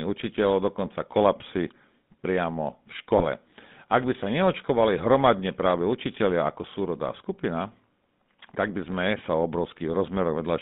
učiteľov, dokonca kolapsy priamo v škole. Ak by sa neočkovali hromadne práve učiteľia ako súrodá skupina, tak by sme sa o obrovských rozmeroch vedľajších